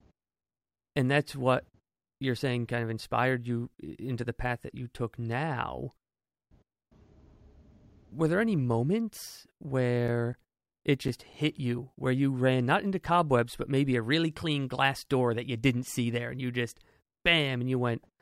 and that's what you're saying kind of inspired you into the path that you took now were there any moments where it just hit you where you ran not into cobwebs but maybe a really clean glass door that you didn't see there and you just bam and you went